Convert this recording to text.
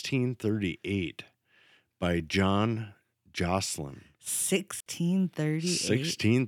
1638 by John Josselyn. 1638. 1638.